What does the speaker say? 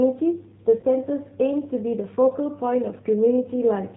amenities the centres aim to be the focal point of community life